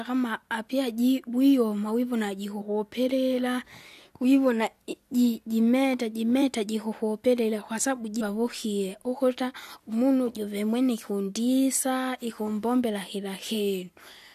apyajivuioma wivona jikukupilila, kwivona i- ji- jimeta jimeta jikukupilila kwasabu jiva vukie ukuta, umunu uju vimwene ikundisa, ikumbombela kila kinu.